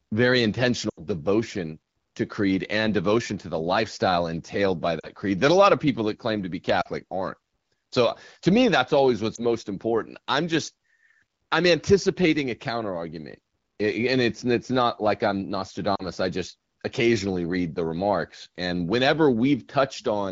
very intentional devotion to creed and devotion to the lifestyle entailed by that creed that a lot of people that claim to be Catholic aren't. So to me, that's always what's most important. I'm just, I'm anticipating a counter argument, and it's it's not like I'm Nostradamus. I just occasionally read the remarks, and whenever we've touched on